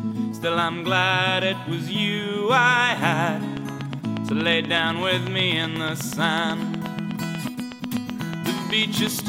Still, I'm glad it was you I had to lay down with me in the sand. The beach's